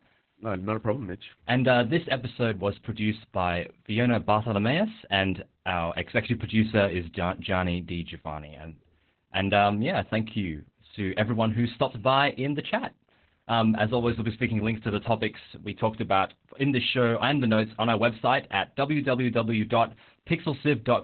No, not a problem, Mitch. And uh, this episode was produced by Fiona Bartholomaeus, and our executive producer is Gianni Di Giovanni. And and um, yeah, thank you to everyone who stopped by in the chat. Um, as always, we'll be sticking links to the topics we talked about in this show and the notes on our website at www.pixelsift.com.au.